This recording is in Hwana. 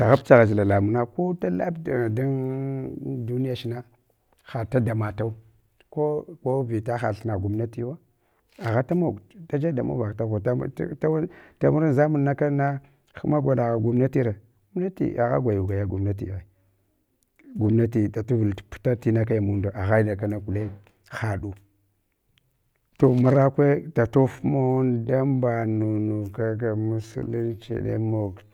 tsaghaptsaghach lalamunma koɗa ladun duniyach na hata damatau ko kovira ha thina gwamnatiwa, aghaf mog tajed damuvagh hma gwaɗa gwamnatire, gwamnati agha gwayu gwaya gwamnati, gwamnati sa tuvul puta tina kaya munda. Agha na kana gulen haɗu. To marakave datof mawan dambanunu kaga musulunci da mog